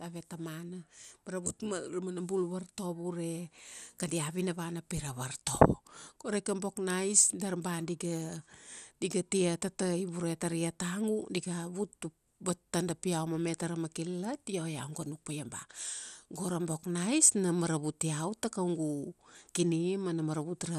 ave tamana, maravut mal ra mana bul vartovo ure, kadia vinavana pira vartovo. Go raika bok na ice, dar ba iga, diga tia tata ivure taria tagu, diga vut bat tadap iau mame tara makilalat, io iau ga nuk paia ba, go ra bok na ice na maravut iau, ta kaugu, kini ma na maravut ra